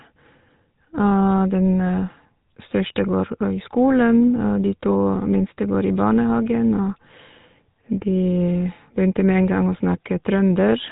Den største går i skolen, og de to minste går i barnehagen, og de begynte med en gang å snakke trønder.